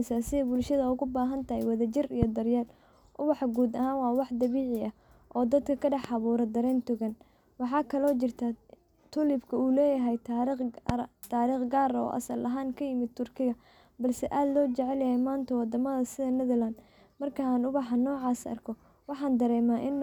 iyagu bulshada kubahantaho wadajir iyo daryeel, ubaxa kuud ahaan wa wax dabecika aah oo dadka kadax abuuroh deran dagan markan ubaxa nocase arkoh waxan dareemaha